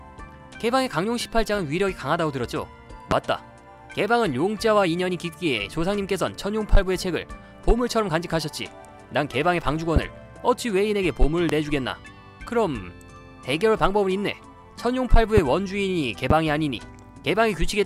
개방의 강룡 18장은 위력이 강하다고 들었죠? 맞다. 개방은 용자와 인연이 깊기에 조상님께선 천용팔부의 책을 보물처럼 간직하셨지. 난 개방의 방주권을 어찌 외인에게 보물을 내주겠나. 그럼 해결 방법은 있네. 천용팔부의 원주인이 개방이 아니니 개방의 규칙에